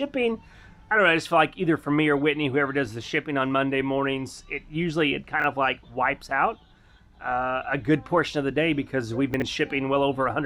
shipping. I don't know. I just feel like either for me or Whitney, whoever does the shipping on Monday mornings, it usually it kind of like wipes out uh, a good portion of the day because we've been shipping well over 100